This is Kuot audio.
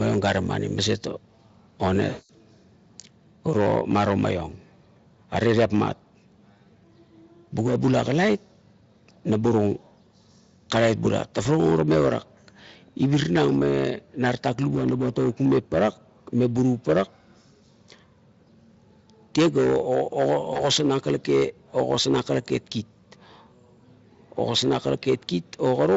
maiong gare mani maset onet uro maro maionng arevatmat. Bugua bula tafarung ara me parak ibuenang me na tatak luguan la mame okak meng parak tie ga ogosarmeng ka lake kit ogosarnang ka lake kit o kruk